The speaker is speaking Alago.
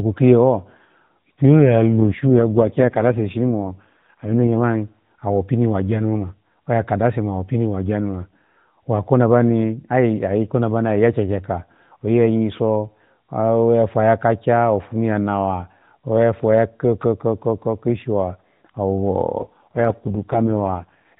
kiyeho ikpiyeho ya loshun, oya kadase mawo pini wangyanu la, wa kishi mani lalo ayi ya kyakyaka mani lalo, owoni oyi ga foya kakya ofonu yanawa, oya kuludu kame, wa